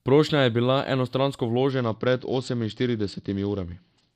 Prošnja je bila enostransko vložena pred oseminštiridesetimi urami.